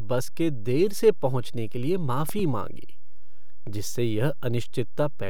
बस के देर से पहुँचने के लिए माफी मांगी, जिससे यह अनिश्चितता